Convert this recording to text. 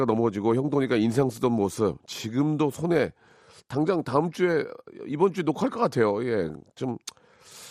넘어지고 형돈이가 인상 쓰던 모습 지금도 손에 당장 다음 주에 이번 주에 녹화할 것 같아요. 예, 좀.